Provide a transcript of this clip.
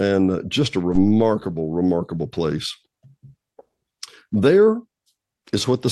and uh, just a remarkable, remarkable place. There is what the